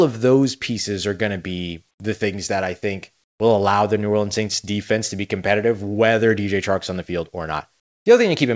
of those pieces are going to be the things that I think will allow the New Orleans Saints defense to be competitive, whether DJ Chark's on the field or not. The other thing to keep in